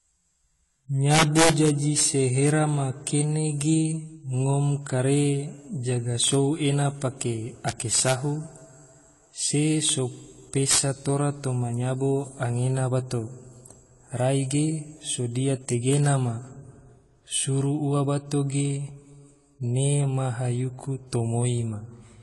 Nyabo jaji se hera ma kene ge. ngom kare jaga sou ena pake ake sahu se so pesa tora toma nyabo anggena bato, rai ge sodia tegena ma, suru ua bato ge, ne maha yuku tomoi ma